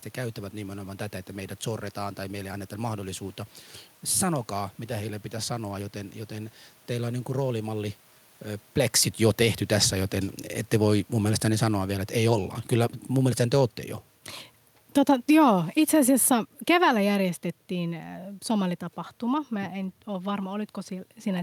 käyttävät nimenomaan tätä, että meidät sorretaan tai meille annetaan mahdollisuutta. Sanokaa, mitä heille pitää sanoa, joten, joten teillä on niin roolimalli pleksit jo tehty tässä, joten ette voi mun mielestäni sanoa vielä, että ei olla. Kyllä mun mielestäni te olette jo. Tota, joo, itse asiassa keväällä järjestettiin somalitapahtuma. Mä en ole varma, olitko sinä